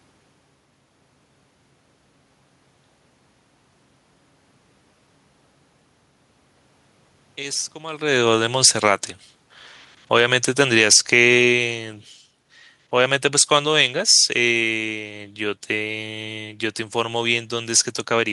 Es como alrededor de Monserrate. Obviamente tendrías que Obviamente, pues cuando vengas, eh, yo te, yo te informo bien dónde es que toca